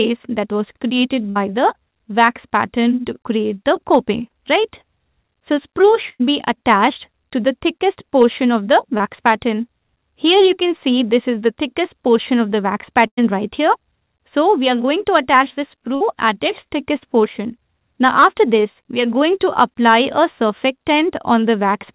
that was created by the wax pattern to create the coping, right? So sprue should be attached to the thickest portion of the wax pattern. Here you can see this is the thickest portion of the wax pattern right here. So we are going to attach the sprue at its thickest portion. Now after this, we are going to apply a surfactant on the wax